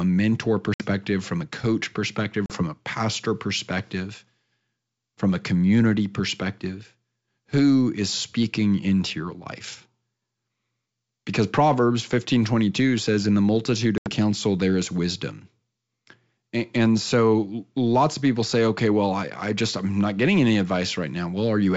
a mentor perspective, from a coach perspective, from a pastor perspective, from a community perspective. Who is speaking into your life? Because Proverbs 15:22 says in the multitude counsel there is wisdom. And so lots of people say, okay, well, I, I just, I'm not getting any advice right now. Well, are you